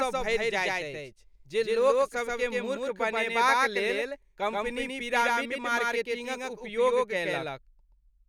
भरि जाइत अछि जे लोकसभकेँ मूर्ख बनेबाक लेल कम्पनी पिरामिड मार्केटिंगक उपयोग कैलक।